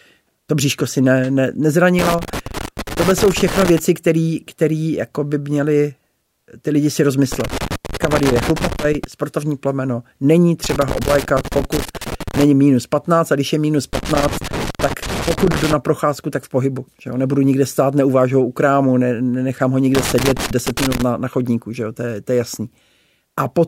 to bříško si ne, ne, nezranilo. Tohle jsou všechno věci, které který jako by měli ty lidi si rozmyslet. Kavalír je chlupatý, sportovní plemeno, není třeba ho oblékat, pokud není minus 15 a když je minus 15, tak pokud jdu na procházku, tak v pohybu. Že jo? Nebudu nikde stát, neuvážu ho u krámu, ne, nechám ho nikde sedět 10 minut na, na chodníku, že jo? To, je, to je jasný. A